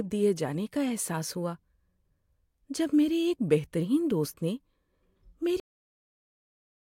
دیے جانے کا احساس ہوا جب میرے ایک بہترین دوست نے میری